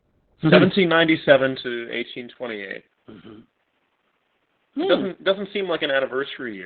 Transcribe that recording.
1797 to 1828. Mm-hmm. It doesn't doesn't seem like an anniversary